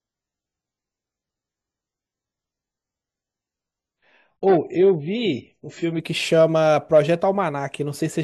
Ou eu vi um filme que chama Projeto Almanac, não sei se você